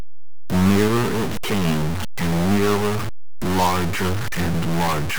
Nearer it came and nearer, larger and larger.